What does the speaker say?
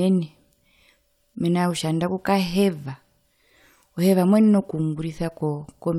mena kutja nandaku kaheva, oheva moenene okungurisa